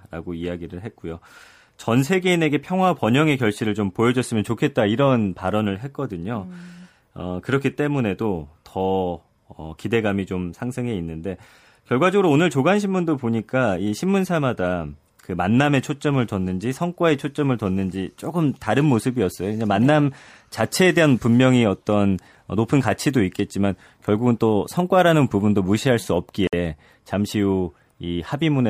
이야기를 했고요. 전 세계인에게 평화 번영의 결실을 좀 보여줬으면 좋겠다 이런 발언을 했거든요. 음. 어, 그렇기 때문에도 더 어, 기대감이 좀 상승해 있는데 결과적으로 오늘 조간신문도 보니까 이 신문사마다 그 만남에 초점을 뒀는지 성과에 초점을 뒀는지 조금 다른 모습이었어요. 만남 네. 자체에 대한 분명히 어떤 어, 높은 가치도 있겠지만 결국은 또 성과라는 부분도 무시할 수 없기에 잠시 후 이 합의문에서